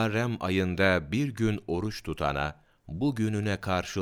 Muharrem ayında bir gün oruç tutana, bu gününe karşılık